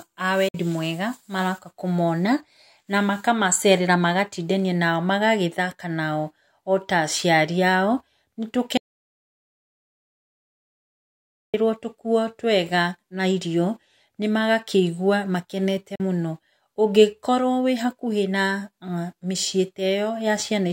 a wendi mwega maroka kũmona, na makamacerera magatindania, na magagĩthaka nao o ta aciari ao. Nĩ tũkenaga matwarĩrwo tũkuo twega na irio nĩ magakĩigua makenete mũno. Ũngĩkorwo wĩ hakuhĩ na mĩciĩ ta ĩyo ya ciana